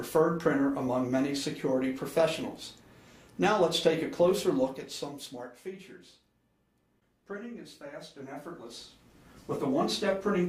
preferred printer among many security professionals. Now let's take a closer look at some smart features. Printing is fast and effortless. With a one-step printing